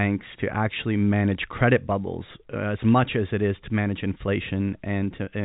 banks to actually manage credit bubbles uh, as much as it is to manage inflation and to,